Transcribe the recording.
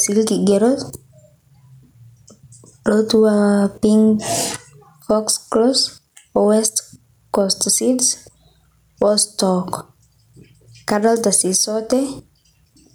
sii lkigerot lotuwaa pink, box close west cost seed oo stock kadolita sii soote